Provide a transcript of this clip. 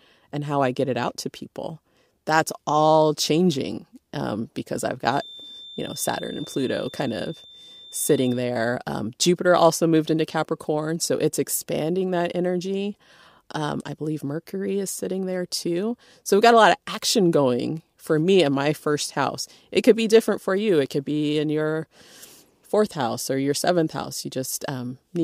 and how I get it out to people. That's all changing um, because I've got, you know, Saturn and Pluto kind of sitting there. Um, Jupiter also moved into Capricorn, so it's expanding that energy. Um, I believe Mercury is sitting there too. So we've got a lot of action going for me in my first house. It could be different for you. It could be in your fourth house or your seventh house. You just um, need